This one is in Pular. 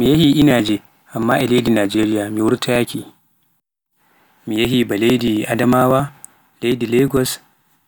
miye hi inaaje amma e leydi Najeriya, mi wutoyaaki, mi yehi ba leydi Adamawa, leydi Ikko